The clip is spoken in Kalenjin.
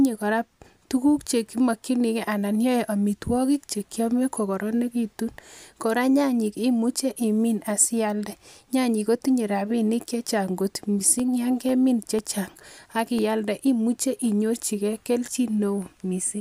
kora tuguk chekinokyinigei anan yoe amitwogik Che kiome kokoronekitun. Korannyanyik imuche imin asialdee, nyanyik kotinye rabinik chechang kot missing. Ak yon kemin chechang ak ialdee imuche inyorchigei kelchin neon